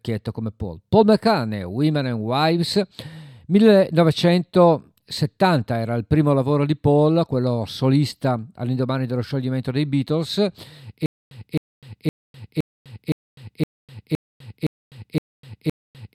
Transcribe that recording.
vecchietto come Paul. Paul McCartney, Women and Wives 1970 era il primo lavoro di Paul, quello solista all'indomani dello scioglimento dei Beatles e